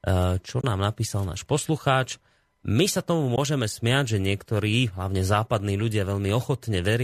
e, čo nám napísal náš poslucháč. My sa tomu môžeme smiať, že niektorí, hlavne západní ľudia, veľmi ochotne veria